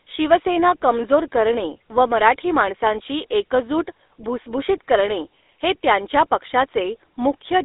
शिवसेना कमजोर करणे व मराठी माणसांची एकजूट भुसभुशीत करणे हे त्यांच्या पक्षाचे मुख्य